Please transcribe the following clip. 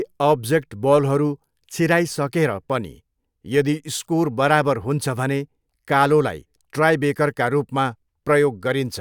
Object बलहरू छिराई सकेर पनि यदि स्कोर बराबर हुन्छ भने कालोलाई टाइब्रेकरका रूपमा प्रयोग गरिन्छ।